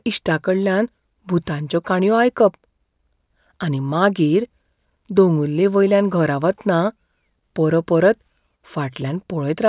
इश्टांकडल्यान भुतांच्यो काणयो आयकप, आनी मागीर दोंगुल्लेवयल्यान घरा वतना परपरत फाटल्यान पळयत